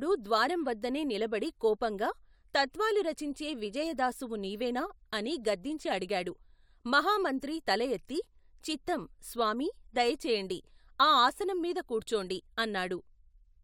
ద్వారంవద్దనే నిలబడి కోపంగా, తత్వాలు రచించే విజయదాసువు నీవేనా? అని గద్దించి అడిగాడు. మహమంత్రి తల ఎత్తి, చిత్తం, స్వామీ! దయ చేయండి ! ఆ ఆసనం మీద కూర్చోండి ! అన్నాడు.